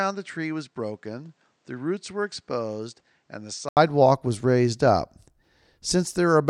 the tree was broken, the roots were exposed, and the sidewalk was raised up. Since there are